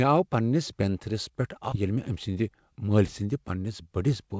مےٚآو پنٛنس بینتھٕرس پیٹھ آر ییٚلہ مےٚ أمہِ سٕنٛدِ مٲلۍ سنٛدِ پنٛنس بٔڈِس